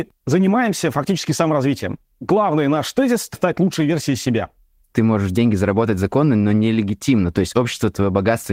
занимаемся фактически саморазвитием. Главный наш тезис — стремление стать лучшей версией себя. Ты можешь деньги заработать законно, но нелегитимно. То есть общество твое богатство